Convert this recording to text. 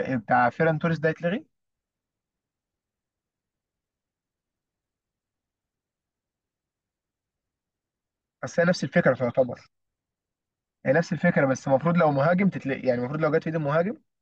بتاع فيران توريس ده يتلغي بس هي نفس الفكرة تعتبر هي نفس الفكرة بس المفروض لو مهاجم تتلغي يعني المفروض لو جت في ايد المهاجم